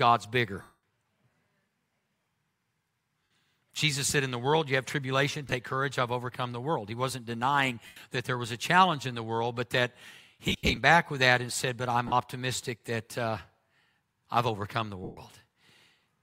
God's bigger. Jesus said, In the world you have tribulation, take courage, I've overcome the world. He wasn't denying that there was a challenge in the world, but that he came back with that and said, But I'm optimistic that uh, I've overcome the world.